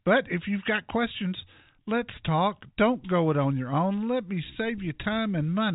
But if you've got questions, let's talk. Don't go it on your own. Let me save you time and money.